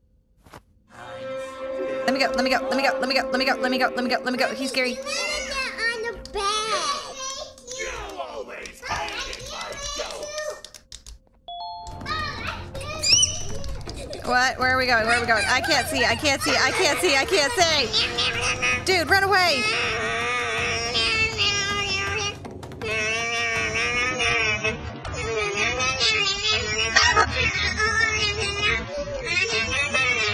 Let me go. Let me go. Let me go. Let me go. Let me go. Let me go. Let me go. Let me go. He's scary. What? Where are we going? Where are we going? I can't see. I can't see. I can't see. I can't see dude, run away! Ah!